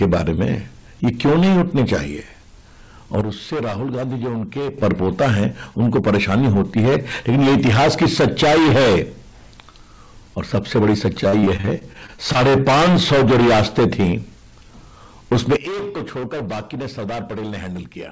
के बारे में ये क्यों नहीं उठने चाहिए और उससे राहुल गांधी जो उनके परपोता हैं उनको परेशानी होती है लेकिन ये इतिहास की सच्चाई है और सबसे बड़ी सच्चाई यह है साढ़े पांच सौ जो रियासतें थीं उसमें एक को छोड़कर बाकी ने सरदार पटेल ने हैंडल किया